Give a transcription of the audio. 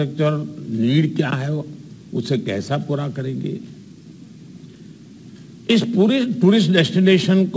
need क्या है उसे कैसा पूरा करेंगे इस पूरे टूरिस्ट डेस्टिनेशन